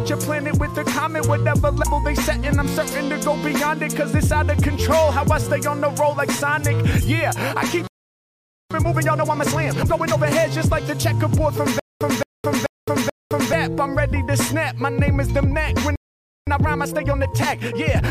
your planet with a comet, whatever level they set, and I'm certain to go beyond it, cause it's out of control. How I stay on on the road like Sonic. Yeah, I keep it moving, y'all know I'm a slam. I'm going overhead just like the checkerboard from cap, I'm ready to snap. My name is the Mack. When I rhyme, I stay on attack. Yeah,